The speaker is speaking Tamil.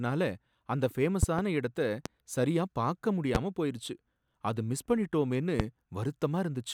அந்த ஃபேமஸான இடத்த சரியா பார்க்க முடியாம போயிருச்சு! அது மிஸ் பண்ணிட்டோமேனு வருத்தமா இருந்துச்சு.